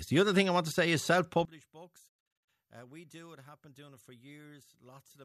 The other thing I want to say is self published books. Uh, we do it. Have been doing it for years. Lots of